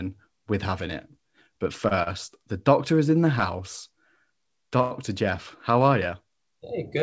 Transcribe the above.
with having it. But first, the doctor is in the house. Dr. Jeff, how are you? Hey,